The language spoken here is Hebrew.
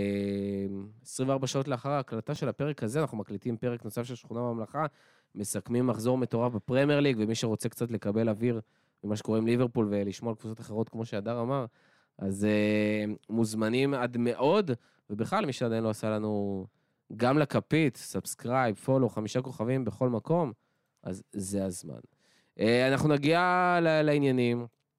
24 אה, שעות לאחר ההקלטה של הפרק הזה, אנחנו מקליטים פרק נוסף של שכונה בממלכה, מסכמים מחזור מטורף בפרמייר ליג, ומי שרוצה קצת לקבל אוויר ממה שקורה עם ליברפול ולשמוע על קבוצות אחרות, כמו שהדר אמר, אז מוזמנים עד מאוד, ובכלל, מי שעדיין לא עשה לנו... גם לכפית, סאבסקרייב, פולו, חמישה כוכבים בכל מקום, אז זה הזמן. אה, אנחנו נגיע לעניינים,